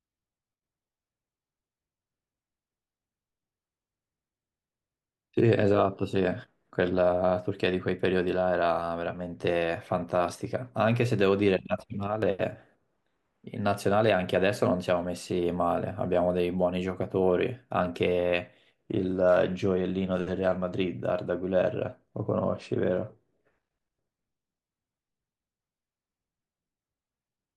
Sì, esatto, sì. Quella Turchia di quei periodi là era veramente fantastica. Anche se devo dire, il nazionale, il nazionale anche adesso non siamo messi male. Abbiamo dei buoni giocatori. Anche il gioiellino del Real Madrid, Arda Güler, lo conosci, vero?